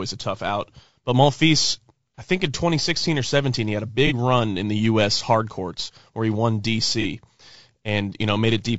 always a tough out. But Monfils I think in 2016 or 17, he had a big run in the U.S. hard courts where he won D.C. and you know made it deep